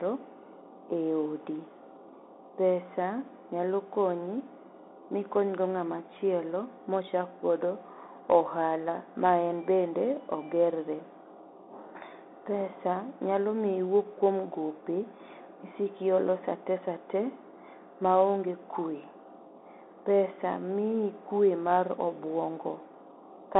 eodi. Pesa nyalokonyi mikonygo ng'ama chielo mochak godo ohala ma en bende ogerre. Pesa nyalomiyo iwuog kuom gope misiko iolo saa te saa te maonge kue. Pesa mii kue mar obuongo ka